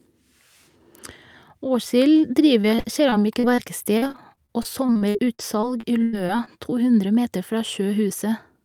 Aashild driver keramikkverksted og sommer-utsalg i løa , 200 meter fra sjøhuset.